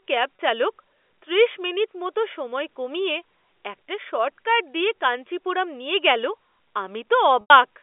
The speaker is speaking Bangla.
ক্যাব চালক ত্রিশমিনিট মতো সময় কমিয়ে একটা শর্টকাট দিয়ে কাঞ্চিপুরম নিয়ে গেল, আমি তো অবাক!